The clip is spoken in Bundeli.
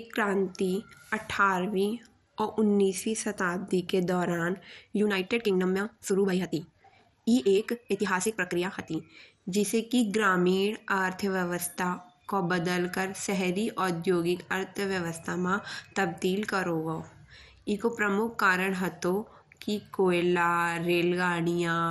क्रांति अठारहवीं और उन्नीसवीं शताब्दी के दौरान यूनाइटेड किंगडम में शुरू भई हती। ई एक ऐतिहासिक प्रक्रिया हती। जिसे कि ग्रामीण अर्थ व्यवस्था को बदल कर शहरी औद्योगिक अर्थव्यवस्था मा तब्दील करो गऔ। एको प्रमुख कारण हतो कि कोयला, रेलगाड़ियां,